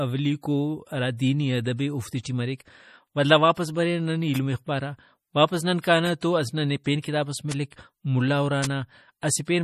اولیکو ہرا دینی ادب اے اوفتے ٹی مریک ولدا واپس برینہ نن ایلم اخبارا واپس نن کانہ تو اسہ ننے پین کتابس ملیک ملا اُرا نا اسہ پین